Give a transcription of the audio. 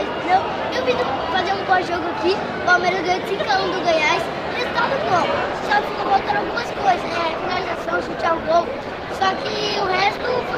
entendeu? Eu vim fazer um pós-jogo aqui, o Palmeiras ganhou 5x1 do Goiás, resultado bom. Só ficou faltando algumas coisas, é, finalização, chute ao gol, só que o resto foi